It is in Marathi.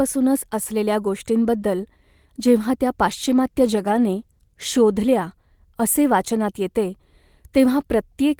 आधीपासूनच असलेल्या गोष्टींबद्दल जेव्हा त्या पाश्चिमात्य जगाने "शोधल्या" असे वाचनात येते तेव्हा प्रत्येक